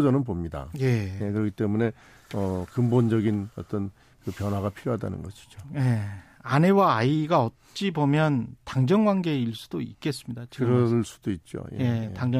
저는 봅니다. 예. 네, 그렇기 때문에 어 근본적인 어떤 그 변화가 필요하다는 것이죠. 네. 아내와 아이가 어찌 보면 당정 관계일 수도 있겠습니다. 지금 그럴 수도 있죠. 예, 예, 당정